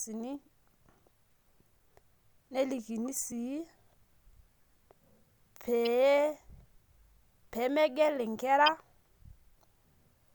nelikini si pee pemegel nkera